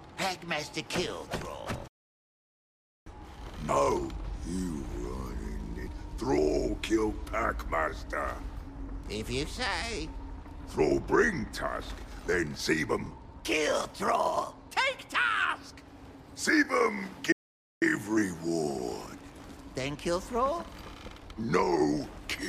Packmaster kill Thrall. No, you run it. Thrall kill Packmaster. If you say. Thrall bring task then Sebum. Kill Thrall. Take task. Sebum give reward. Then kill Thrall? No,